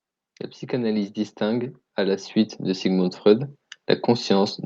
La psychanalyse distingue, à la suite de Sigmund Freud, la conscience